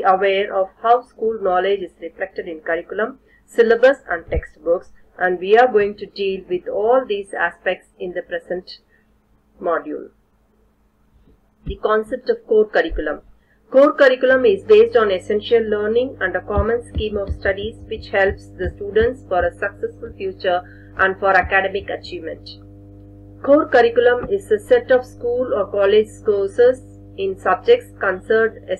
aware of how school knowledge is reflected in curriculum syllabus and textbooks and we are going to deal with all these aspects in the present module. The concept of core curriculum. Core curriculum is based on essential learning and a common scheme of studies which helps the students for a successful future and for academic achievement. Core curriculum is a set of school or college courses in subjects considered